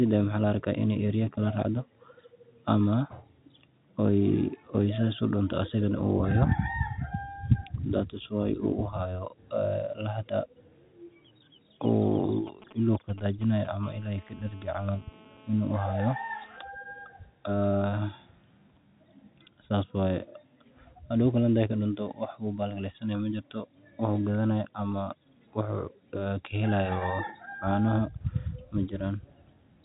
haaya ilaa aay kadargi saas waye.